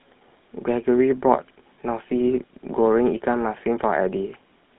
Greggory bought Nasi Goreng Ikan Masin For Eddie